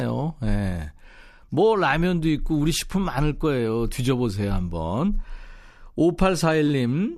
않나요? 예. 네. 뭐 라면도 있고 우리 식품 많을 거예요. 뒤져보세요 한번. 5841님